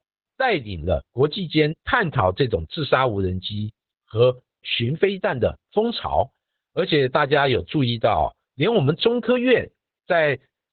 带领了国际间探讨这种自杀无人机和巡飞弹的风潮。而且大家有注意到，连我们中科院在